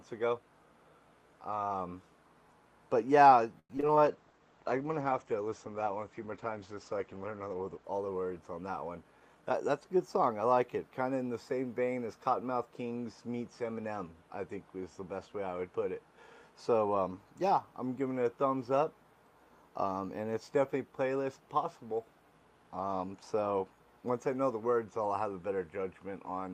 ago. Um, but yeah, you know what? I'm gonna have to listen to that one a few more times just so I can learn all the, all the words on that one. That, that's a good song. I like it. Kind of in the same vein as Kottonmouth Kings meets Eminem. I think is the best way I would put it. So um, yeah, I'm giving it a thumbs up, um, and it's definitely playlist possible. Um, so once I know the words, I'll have a better judgment on